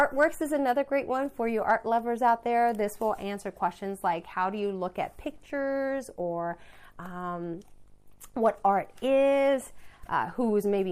art works is another great one for you art lovers out there. This will answer questions like how do you look at pictures or um, what art is, uh, who's maybe